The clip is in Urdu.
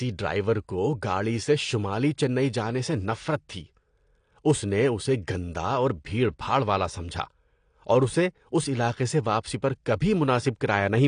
ڈرائیور کو گاڑی سے شمالی چنئی جانے سے نفرت تھی۔ اس نے اسے گندا اور بھیڑ بھاڑ والا سمجھا، اور اسے اس علاقے سے واپسی پر کبھی مناسب کرایہ نہیں